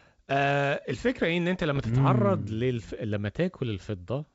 آه الفكره ان انت لما تتعرض للف... لما تاكل الفضه